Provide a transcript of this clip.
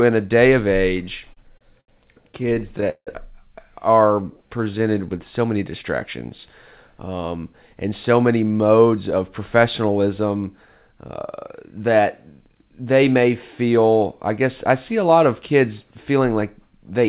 in a day of age, kids that are presented with so many distractions um, and so many modes of professionalism uh, that they may feel i guess i see a lot of kids feeling like they